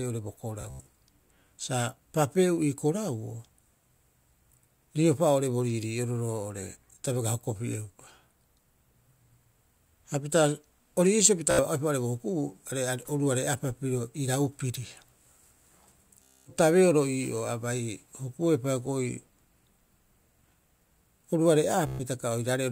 oo'ore bo korau. Sa papeeu ii korauoo riopa oo'ore bo riirii'oro roo'ore ta bega hokopi'eupa. Hapita ori iisio pita aba'oepa oo'ore bo hukubuu are oruare'aapa pirio iraupiri. tabeoro ii'oo a bai hukuepa hioko'i oruare aapa hitaka oiraarei